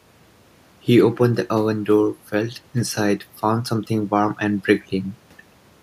He opened the oven door, felt inside, and found something warm and wriggling.